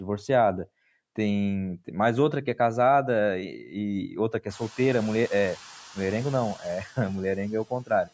divorciada, tem, tem mais outra que é casada e, e outra que é solteira. Mulher, é, mulherengo não, é, mulherengo é o contrário.